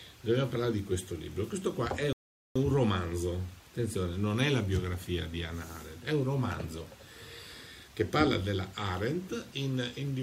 Dobbiamo parlare di questo libro. Questo qua è un romanzo, Attenzione, non è la biografia di Anna Arendt, è un romanzo che parla della Arendt in, in